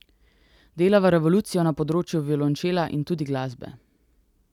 Delava revolucijo na področju violončela in tudi glasbe.